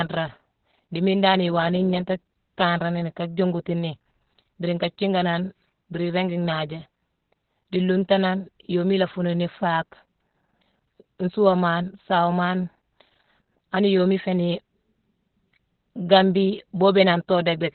kanra, dii miine dan iwanne ngnanta kanrani ni ka jongutini mbiri nkaa jiiganane mbiri iringi nhaajé, dii lungtanane yooma ila fuunune ni faak: nsuuamane, sawomane, ani yooma ifééni gambi, boobiyone an too déck-déck,